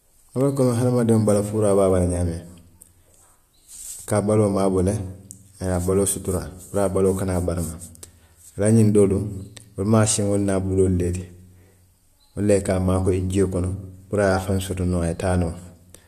Wore kono hamadiŋo bala fuuraa be a bala ñaamiŋ, a ka a baloo maabo le, a ye a baloo sutura, puru a baloo kana barama a la ñiŋ doo duŋ, wolu maa a siŋolu niŋ a buloolu le ti, wolu le ka a maakoyi jio kono, puru a ye a faŋ soto noo a ye taa noo,